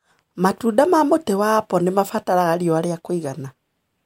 Matunda ma mũtĩ wa apple nĩmabataraga riũa ria kũigana.